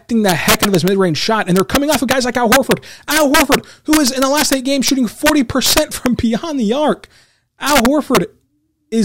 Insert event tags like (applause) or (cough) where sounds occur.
the heck out of his mid-range shot, and they're coming off of guys like Al Horford. Al Horford, who is in the last eight games shooting 40% (laughs) from beyond the arc. Al Horford is